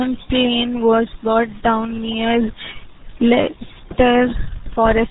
plane was brought down near Leicester Forest